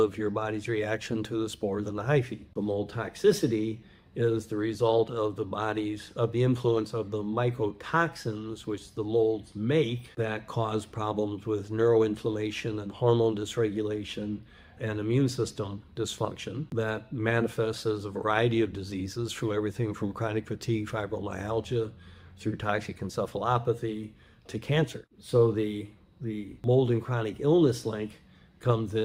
of your body's reaction to the spores and the hyphae. The mold toxicity is the result of the body's of the influence of the mycotoxins which the molds make that cause problems with neuroinflammation and hormone dysregulation an immune system dysfunction that manifests as a variety of diseases from everything from chronic fatigue, fibromyalgia, through toxic encephalopathy to cancer. So the, the mold and chronic illness link comes